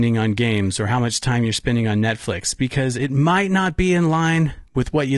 on games or how much time you're spending on Netflix because it might not be in line with what you'd